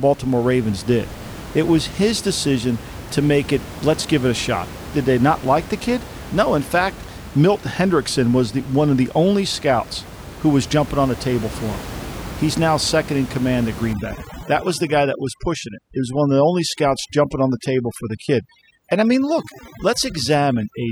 Baltimore Ravens did. It was his decision to make it. Let's give it a shot. Did they not like the kid? No. In fact, Milt Hendrickson was the, one of the only scouts who was jumping on a table for him. He's now second in command at Green Bay. That was the guy that was pushing it. It was one of the only scouts jumping on the table for the kid. And I mean, look, let's examine